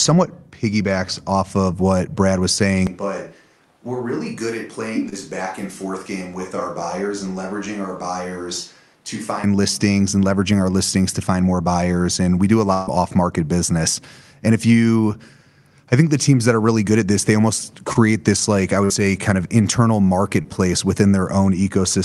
somewhat piggybacks off of what Brad was saying, but we're really good at playing this back and forth game with our buyers and leveraging our buyers to find listings and leveraging our listings to find more buyers. And we do a lot of off market business. And if you I think the teams that are really good at this, they almost create this, like, I would say, kind of internal marketplace within their own ecosystem